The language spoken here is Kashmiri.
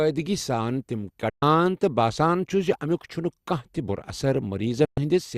باقاعدٕگی سان تِم کڑان، تہٕ باسان چھُ زِ اَمیُک چھُنہٕ کانٛہہ تہِ بُرٕ اثر مریضَن ہِنٛدِس